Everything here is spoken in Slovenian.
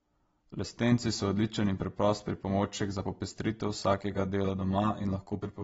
Lestenci so odličen in preprost pripomoček za popestritev vsakega dela doma in lahko